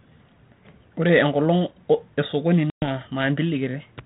ore enkolong' esokoni mambili kiti